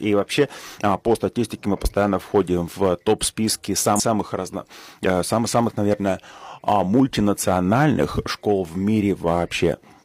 И вообще а, по статистике мы постоянно входим в топ-списки самых самых, разно... Э, самых, самых наверное, а, мультинациональных школ в мире вообще.